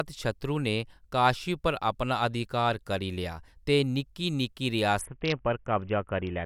अजातशत्रु ने काशी पर अपना अधिकार करी लेआ ते निक्की-निक्की रियासतें पर कब्जा करी